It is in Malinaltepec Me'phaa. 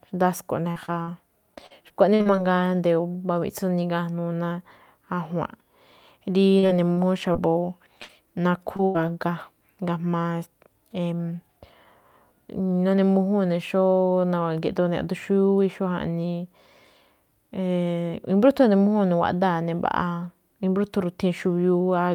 ndasko̱ ne̱ ja. Xkuaꞌnii máꞌ nde̱yo̱o̱ mbá miꞌtsún nigájnuu ná ajua̱nꞌ, rí nune̱ mújúún xa̱bo̱ nakhúu a̱ga̱, ga̱jma̱á nune̱ mújúun ne̱ xó, nawage̱ꞌdoo ne̱ yaꞌduun xúwí, xó jaꞌnii. i̱mbrúthun ene̱ mújúún ne̱, nawaꞌdaa̱ ne̱ mbaꞌa, i̱mbrúthun i̱ruthii̱n xubiuu